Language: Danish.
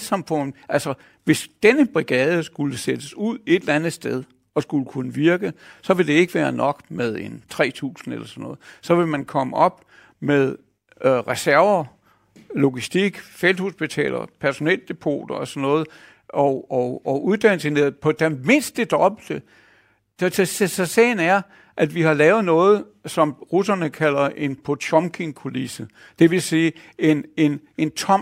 som på en, Altså, hvis denne brigade skulle sættes ud et eller andet sted, og skulle kunne virke, så vil det ikke være nok med en 3.000 eller sådan noget. Så vil man komme op med øh, reserver, logistik, felthospitaler, personeldepoter og sådan noget, og, og, og uddannelsen på den mindste dobbelte. Så, så, så, så sagen er, at vi har lavet noget, som russerne kalder en Pochomkin-kulisse. Det vil sige en, en, en tom